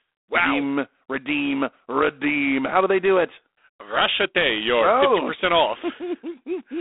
Wow. Redeem, redeem, redeem. How do they do it? Rashate, you're fifty oh. fifty percent off.